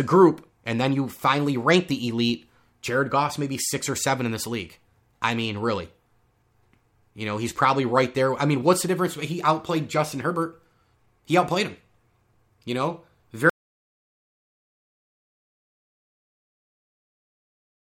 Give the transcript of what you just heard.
a group and then you finally rank the elite, Jared Goff's maybe six or seven in this league. I mean, really. You know, he's probably right there. I mean, what's the difference? He outplayed Justin Herbert. He outplayed him. You know, very